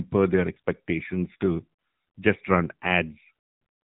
temper their expectations to just run ads?